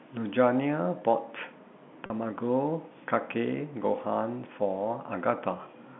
Lugenia bought Tamago Kake Gohan For Agatha